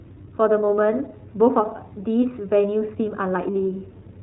for the moment both of these venues seem unlikely